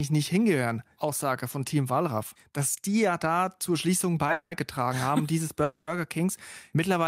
nicht hingehören, Aussage von Team Wallraff, dass die ja da zur Schließung beigetragen haben, dieses Burger Kings. Mittlerweile